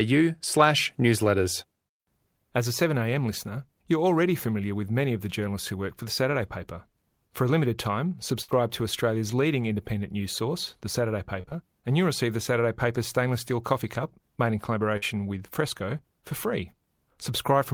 slash newsletters. As a 7am listener, you're already familiar with many of the journalists who work for the Saturday paper. For a limited time, subscribe to Australia's leading independent news source, the Saturday paper, and you'll receive the Saturday paper's stainless steel coffee cup, made in collaboration with Fresco, for free. Subscribe from